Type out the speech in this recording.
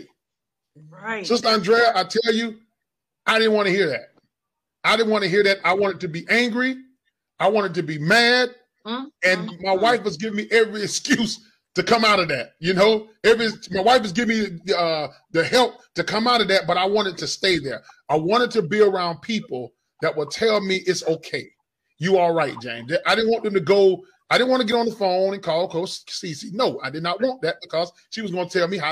Right. Sister Andrea, I tell you, I didn't want to hear that. I didn't want to hear that. I wanted to be angry. I wanted to be mad, mm-hmm. and my wife was giving me every excuse to come out of that. You know, every my wife was giving me uh, the help to come out of that, but I wanted to stay there. I wanted to be around people that would tell me it's okay. You all right, James? I didn't want them to go. I didn't want to get on the phone and call Coach CC. No, I did not want that because she was going to tell me how